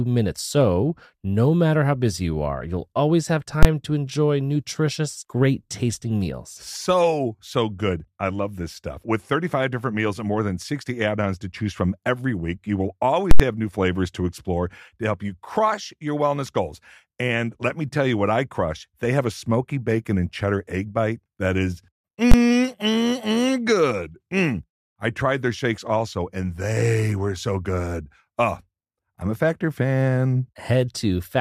minutes. So, no matter how busy you are, you'll always have time to enjoy nutritious, great tasting meals. So, so good. I love this stuff. With 35 different meals and more than 60 add ons to choose from every week, you will always have new flavors to explore to help you crush your wellness goals. And let me tell you what I crush. They have a smoky bacon and cheddar egg bite that is. Mm, mm, mm, good. Mm. I tried their shakes also, and they were so good. Oh, I'm a Factor fan. Head to